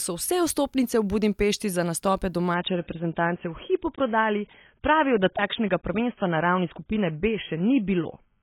so vse vstopnice v Budimpešti za nastope domače reprezentance v hipu prodali, pravijo, da takšnega prvenstva na ravni skupine B še ni bilo!